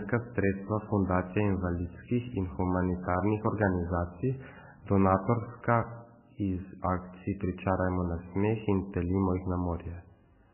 sredstva Fundacije invalidskih in humanitarnih organizacij, donatorska iz akcij Pričarajmo nasmeh in Peljimo jih na morje!